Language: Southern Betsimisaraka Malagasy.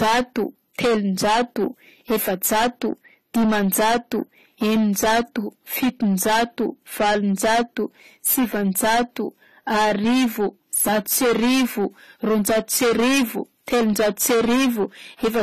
roanjato, telonjato, efajato, dimanjato, eninjato, fitonjato, valonjato, sivanjato, arivo, zato sy arivo, roanjato sy arivo, telonjato sy arivo,